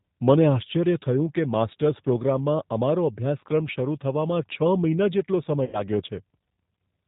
મને આશ્ચર્ય થયું કે માસ્ટર્સ પ્રોગ્રામમાં અમારો અભ્યાસક્રમ શરૂ થવામાં છ મહિના જેટલો સમય લાગ્યો છે.